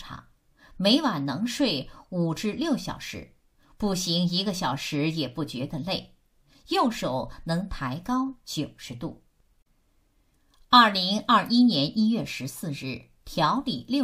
常，每晚能睡五至六小时，步行一个小时也不觉得累，右手能抬高九十度。二零二一年一月十四日调理六